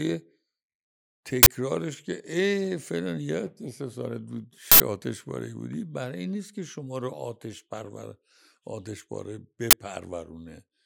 تکرارش که ای فلان یاد سه سالت بود چه آتش بودی برای این نیست که شما رو آتش پرور آتش باره بپرورونه